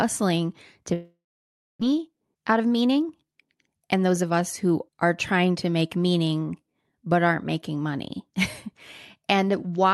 hustling to money out of meaning and those of us who are trying to make meaning but aren't making money. and